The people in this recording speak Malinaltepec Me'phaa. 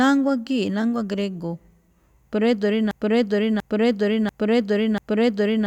nánguá ꞌgíi̱ nánguá ngrego̱o̱, pero édo̱ rí